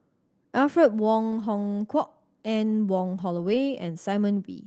Alfred Wong Hong Kwok Anne Wong Holloway and Simon Wee